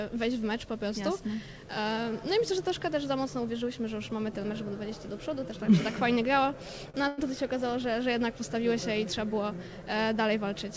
wejść w mecz po prostu. Jasne. E, no i myślę, że troszkę też za mocno uwierzyłyśmy, że już mamy ten mecz, bo 20 do przodu, też tak, że tak fajnie grała. No a to się okazało, że, że jednak postawiły się i trzeba było dalej walczyć.